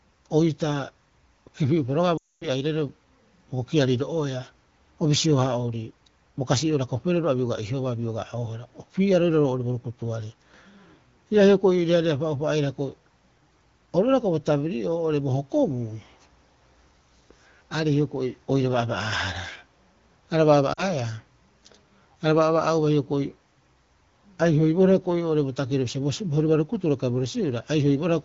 oitaa kipi'upa roga'a airaire bo kokiariro'oea, o bisiohaa'oori bo kasi'oo rakoperero a bioga ihoba biogaa'oohara opii'a roira roo're bo rukutuarei. Iiaae hioko'i reareapaa'upa aira hioko'i, oru oira hioko'i bo tabiri'oo oo'ore bo hokobuu aarei hioko'i oiraba aba'aahara. Araba aba'aeaa, araba aba'aauba hioko'i, a ihoibohara hioko'i oo'ore bo takiro bisio, bo heruba rukuturo kai bo resiura. A ihoibohara